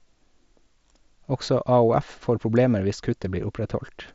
Også AOF får problemer hvis kuttet blir opprettholdt.